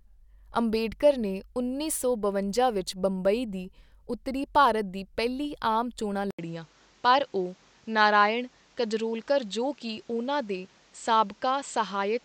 ਅੰਬੇਡਕਰ ਨੇ ਉੱਨੀ ਸੌ ਬਵੰਜਾ ਵਿੱਚ ਬੰਬਈ ਦੀ ਉੱਤਰੀ ਭਾਰਤ ਦੀ ਪਹਿਲੀ ਆਮ ਚੋਣਾਂ ਲੜੀਆਂ ਪਰ ਉਹ ਨਾਰਾਇਣ ਕਜਰੌਲਕਰ, ਜੋ ਕਿ ਉਹਨਾਂ ਦੇ ਸਾਬਕਾ ਸਹਾਇਕ